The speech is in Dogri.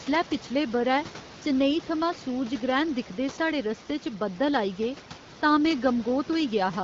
जिसलै पिछले ब'रै चेन्नई थमां सूरज ग्रैह्ण दिखदे साढ़े रस्ते च बद्दल आई गे तां में गमगोत होई गेआ